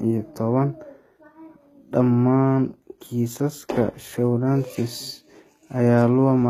iyo toban dhammaan kiisaska schwannomatosis ayaa loo